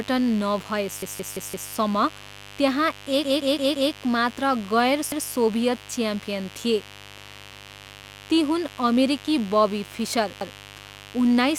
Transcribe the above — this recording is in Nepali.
नभएसम्म, त्यहाँ एक मात्र गैर सोभियत च्याम्पियन थिए, ती हुन् अमेरिकी बबी फिसर, उन्नाइसय